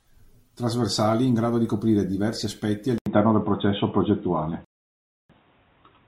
Trasversali in grado di coprire diversi aspetti all'interno del processo progettuale.